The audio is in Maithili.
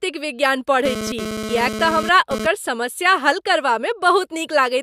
विज्ञान पढ़ैत छी किएक तऽ हमरा ओकर समस्या हल करबामे बहुत नीक लगैत